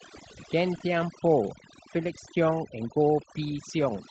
Gan Thiam Poh Felix Cheong and Goh Pei Siong